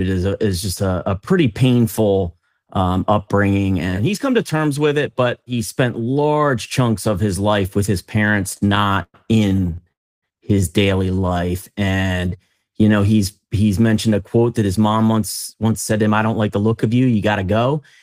it as, a, as just a, a pretty painful um, upbringing. And he's come to terms with it, but he spent large chunks of his life with his parents not in his daily life. And, you know, he's he's mentioned a quote that his mom once once said to him, I don't like the look of you, you gotta go.